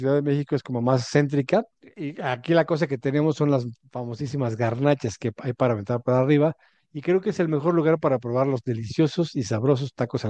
Ciudad de México es como más céntrica, y aquí la cosa que tenemos son las famosísimas garnachas que hay para aventar para arriba, y creo que es el mejor lugar para probar los deliciosos y sabrosos tacos al